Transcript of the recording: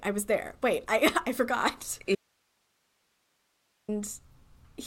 I was there. Wait, I, I forgot. and